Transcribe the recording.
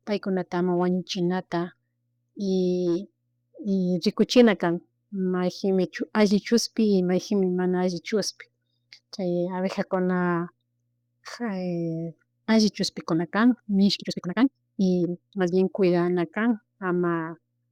paykunata ama wañuchinata y rikuchinakan mayjinmi alli shushpi y mayjinmi mana alli chushpi, chay abejakuna alli chushpikuna kan, mishki chushpikuna kan y mas bien kuydana kan ama